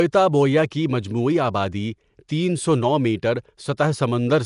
کؤتا بؤیا کی مجموعی آبادی تین سو نو میٹر سطح سمندر